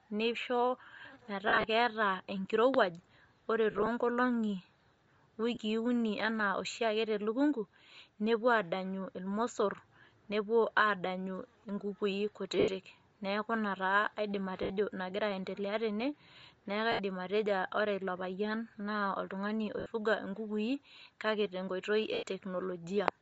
nishoo metaa keetaa enkirowuaj. Ore toonkolong'i, wikii uni anaa oshiake telukungu nepuo adanyu ilmosorr nepuo adanyu inkukui kutitik. Neaku ina taa aidim atejo nagira aendelea tene neaku aidim atejo ore ilo payian naa oltung'ani oifuga inkukui kake tenkoitoi eteknolojia.